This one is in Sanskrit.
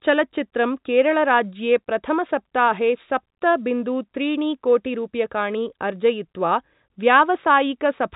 चलच्चित्रं केरळराज्ये प्रथमसप्ताहे सप्त बिन्दु त्रीणि कोटिरूप्यकाणि अर्जयित्वा व्यावसायिकसफलतां